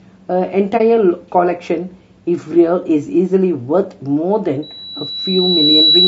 her entire collection if real is easily worth more than a few million